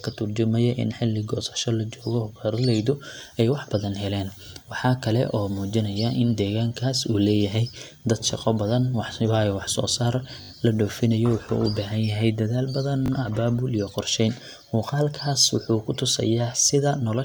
ka tarjumaya in xilli goosasho la joogo oo beeraleydu ay wax badan heleen. Waxa kale oo uu muujinayaa in deegaankaas uu leeyahay dad shaqo badan, waayo waxsoosaar la dhoofinayo wuxuu u baahan yahay dadaal badan, abaabul iyo qorsheyn. Muuqaalkaas wuxuu ku tusayaa sida